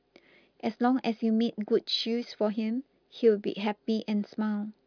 as long as you made good shoes for him he would be happy and smile